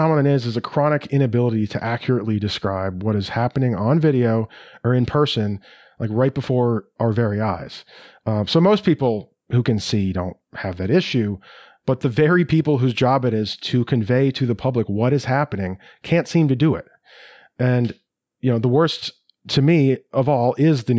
phenomenon is is a chronic inability to accurately describe what is happening on video or in person, like right before our very eyes. Um, so most people who can see don't have that issue. But the very people whose job it is to convey to the public what is happening can't seem to do it. And, you know, the worst to me of all is the New